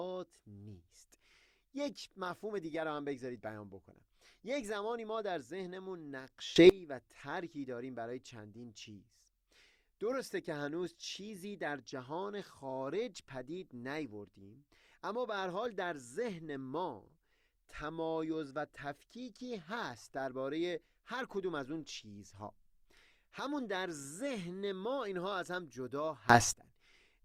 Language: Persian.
نیست یک مفهوم دیگر رو هم بگذارید بیان بکنم یک زمانی ما در ذهنمون نقشه و ترکی داریم برای چندین چیز درسته که هنوز چیزی در جهان خارج پدید نیوردیم اما به هر حال در ذهن ما تمایز و تفکیکی هست درباره هر کدوم از اون چیزها همون در ذهن ما اینها از هم جدا هستند